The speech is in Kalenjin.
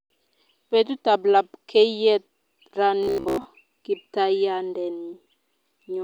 Betutab lapkeiyet ra ne bo kiptaiyandet